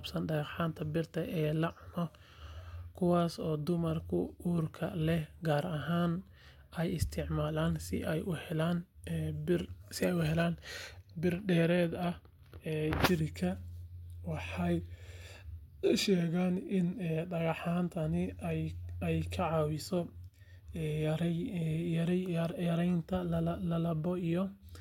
saabsan dhagxanta birta ah ee la cuno kuwaas oo dumarka uurka leh gaar ahaan ay isticmaalaan si ay u helaan bir dheeraad ah jirka waxay sheegaan in dhagxantani ay ka caawiso yareynta lalabbo iyo